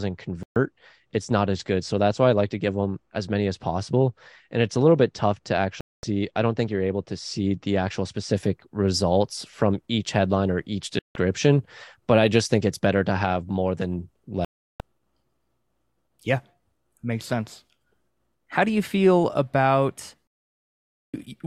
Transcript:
doesn't convert it's not as good. So that's why I like to give them as many as possible. And it's a little bit tough to actually see. I don't think you're able to see the actual specific results from each headline or each description, but I just think it's better to have more than less. Yeah, makes sense. How do you feel about you